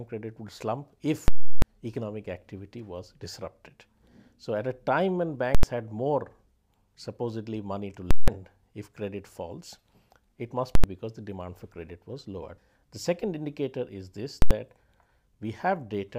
credit would slump if economic activity was disrupted. So, at a time when banks had more supposedly money to lend, if credit falls, it must because the demand for credit was lowered. The second indicator is this that we have data